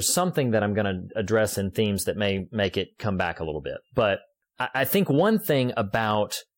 there's something that I'm going to address in themes that may make it come back a little bit. But I, I think one thing about